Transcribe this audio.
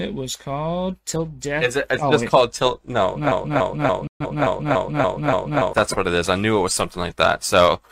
It was called Till Death. Is it, it's oh, just wait. called Till. No, no I, That's what it is. I knew it was something like that. So